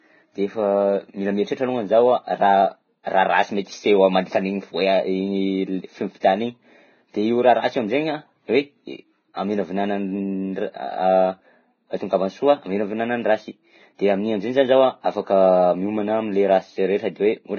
de efa mila mieritreritra longany zaho raha raha rasy mety hiseho mandritran'igny voa- igny fiampitana igny de io raha ratsy io am'zaigny a hoe i- haminavinana n- ra- ahatongavan'ny soa aminavinana ny rasy de amin'iny am'zay zany zaho a afaka miomana am'le rasy rehetra de hoe ohatra